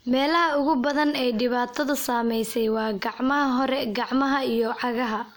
Meelaha ugu badan ee ay dhibaatadu saameysey waa gacmaha hore, gacmaha iyo cagaha.